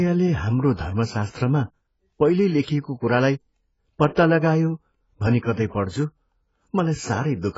दुनियाँले हाम्रो धर्मशास्त्रमा पहिल्यै लेखिएको कुरालाई "पत्ता लगायो" भनी कतै पढ्छु, मलाई साह्रै दुःख